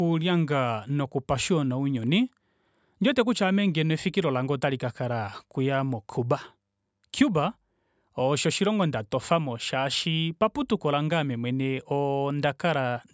okulyanga noku pashiyona ondi wete kutya ame ngeno efikilo lange okuya mo cuba. Cuba osho oshilongo ndatofamo shaashi paputuko lange ame mwene oo ndakala